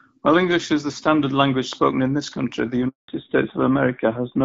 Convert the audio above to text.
While English is the standard language spoken in his country, the United States of America has no